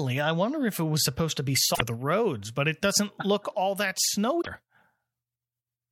I wonder if it was supposed to be salt the roads, but it doesn't look all that snowy there.